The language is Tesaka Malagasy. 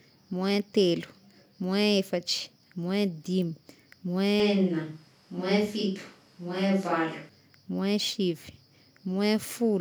moins telo, moins efatry, moins dimy, moins egnina, moins fito, moins valo, moins sivy, moins folo,